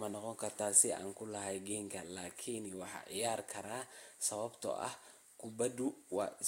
ma noqon karto sidii aan ku lahaa Genk, laakiin waan ciyaari karaa, sababtoo ah kubbadu waa